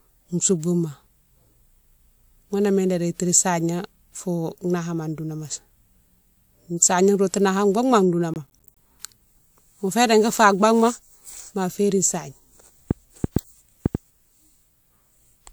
soubouma, ghounné mine la rétini sahigna fou nahama an dounama. Sahigna rotounan naha bouma an dounama son, sahigna rotou naha bouma an dounama, mo fé régui fa an baghma ma férine sahigne.